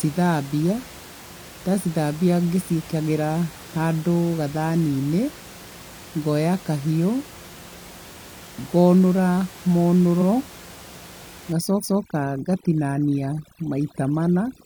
ngacithambia. Ndacithambia ngĩcikagĩra handũ gathani-inĩ ngoya kahiũ ngonũra monũro, ngacoka ngatinania maita mana